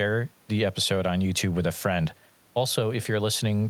share the episode on YouTube with a friend. Also, if you're listening